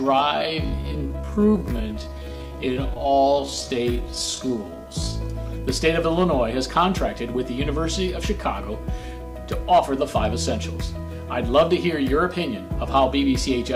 drive improvement in all state schools. The state of Illinois has contracted with the University of Chicago to offer the five essentials. I'd love to hear your opinion of how BBCHS